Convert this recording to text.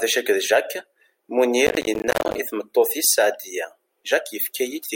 akked Jack, Munir yenna i tmeṭṭut-is Seɛdiya: Jack yefka-yi-d